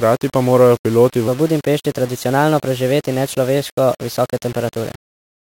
Hkrati pa morajo piloti v Budimpešti tradicionalno preživeti nečloveško visoke temperature.